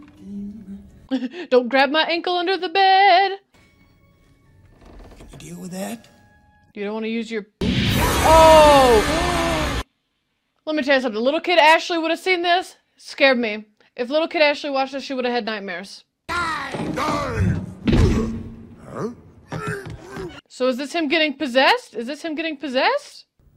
spooking. Don't grab my ankle under the bed. Can you deal with that? You don't want to use your. Oh! Let me tell you something. Little kid Ashleigh would have seen this. Scared me. If little kid Ashleigh watched this, she would have had nightmares. Die! Huh? So is this him getting possessed? Is this him getting possessed?